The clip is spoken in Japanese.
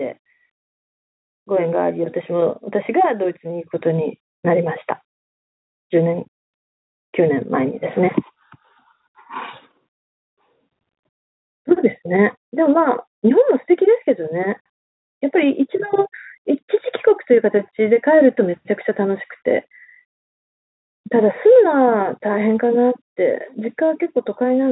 て、ご縁があり、私も、私がドイツに行くことになりました。10年、9年前にですね。そうですね。でもまあ、日本も素敵ですけどね。やっぱり一度、一時帰国という形で帰るとめちゃくちゃ楽しくて、ただ住むのは大変かなって、実家は結構都会な